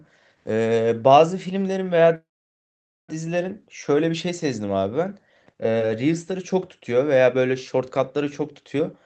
e, bazı filmlerin veya dizilerin şöyle bir şey sezdim abi ben. E, Reels'ları çok tutuyor veya böyle shortcut'ları çok tutuyor.